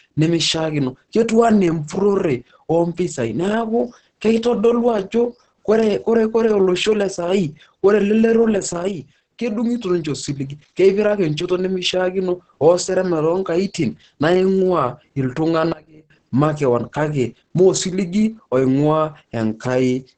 ketiu enaa empurrore oompisai neeku kitodolu ajo ore olosho le saai, elelero esai kedung'ito ninche osiligi. Kipiraki encheto nimikichiakino ooseremare oonkaitin naing'uaa iltung'anak kake mee osiligi oing'uaa Enkai